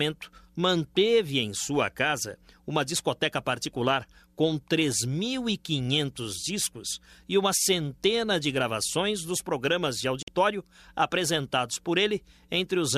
Sarmento manteve em sua casa uma discoteca particular com 3.500 discos e uma centena de gravações dos programas de auditório apresentados por ele entre os